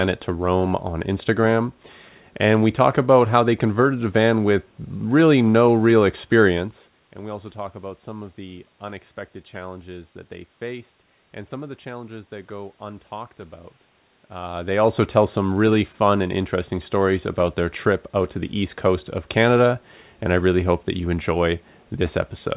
to Roam on Instagram. And we talk about how they converted a van with really no real experience. And we also talk about some of the unexpected challenges that they faced and some of the challenges that go untalked about. Uh, they also tell some really fun and interesting stories about their trip out to the east coast of Canada. And I really hope that you enjoy this episode.